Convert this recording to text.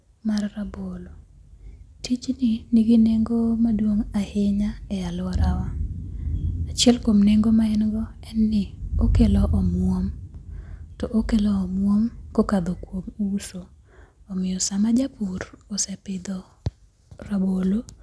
mar rabolo. Tijni ni gi neng'o maduong' ahinya e aluorawa. Achiel kuom nengo ma en go en ni okelo omuom. To okelo omuom kokadho kuom uso. Omiyo sama japur osepidho rabolo